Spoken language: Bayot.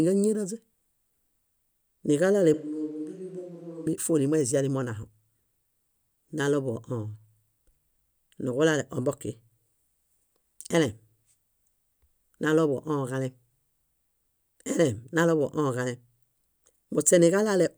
níġañieraźe niġaɭale buúnooḃo ómbiġurolomi fólimo eĵalimi onãho. Naɭoḃuġo õõ. Nuġuɭale ombokĩ. Elem? Naɭoḃuġo õõ kalem. Elem? Naɭoḃuġo õõ kalem. Muśeniġaɭale